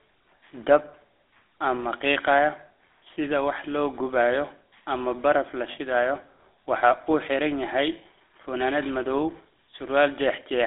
dab ama qiiqaaya sida wax loo gubaayo ama baraf la shidaayo. Waxa uu xiran yahay funanad madow, suraal jeex